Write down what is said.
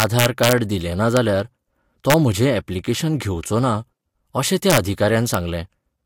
आधार card दिलेंना जाल्यार तो म्हजें ऍप्लिकेशन घेवचो ना अशें त्या अधिकाऱ्यान सांगलें.